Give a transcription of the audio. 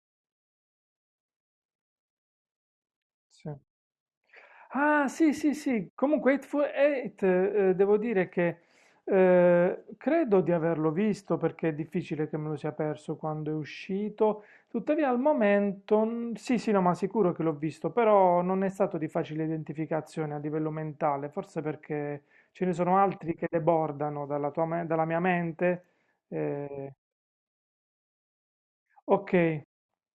Sì. Ah, sì, sì, sì. Comunque, Hateful Eight, eh, devo dire che eh, credo di averlo visto perché è difficile che me lo sia perso quando è uscito. Tuttavia, al momento, mm, sì, sì, no, ma sicuro che l'ho visto, però non è stato di facile identificazione a livello mentale, forse perché ce ne sono altri che debordano dalla tua me- dalla mia mente. Eh, ok.